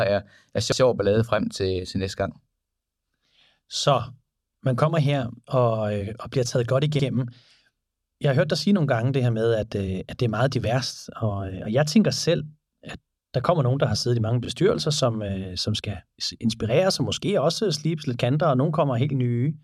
er, er sjov lade frem til, til næste gang. Så man kommer her og, øh, og bliver taget godt igennem. Jeg har hørt dig sige nogle gange det her med, at, øh, at det er meget diverst, og, øh, og jeg tænker selv, at der kommer nogen, der har siddet i mange bestyrelser, som, øh, som skal inspirere sig, måske også slibes lidt kanter, og nogen kommer helt nye. Øh,